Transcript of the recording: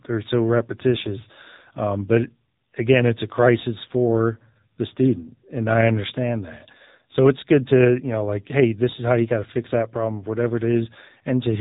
they're so repetitious. Um, but again, it's a crisis for the student. And I understand that. So it's good to, you know, like, hey, this is how you got to fix that problem, whatever it is. And to